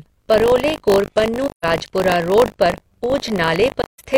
परोले Korpannu Rajpura road पर ऊझ नाले पर स्थित